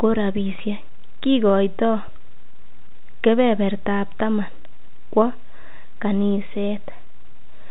ko rabishek, kigoitoo kebertaab taman kwoo kaniseet,